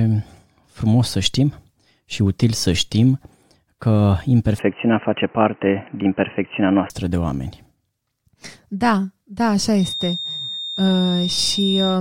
frumos să știm și util să știm că imperfecțiunea face parte din perfecțiunea noastră de oameni. Da, da, așa este. Uh, și uh,